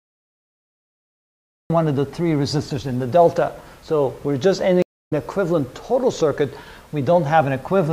one of the three resistors in the delta. So we're just ending equivalent total circuit. We don't have an equivalence